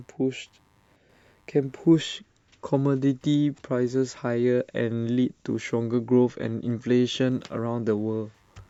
push can push commodity prices higher and lead to stronger growth and inflation around the world